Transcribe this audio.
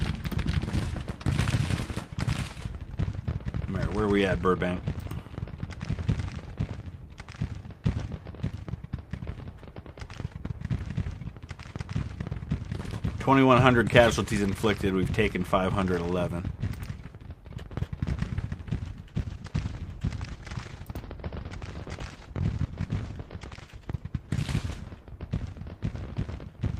Where are we at, Burbank? 2,100 casualties inflicted. We've taken 511.